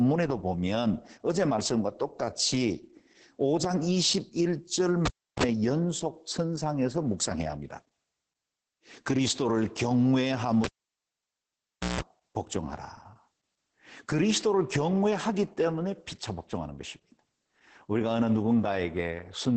본문에도 보면 어제 말씀과 똑같이 5장 21절 말씀의 연속 선상에서 묵상해야 합니다. 그리스도를 경외함으로 복종하라. 그리스도를 경외하기 때문에 피차 복종하는 것입니다. 우리가 어느 누군가에게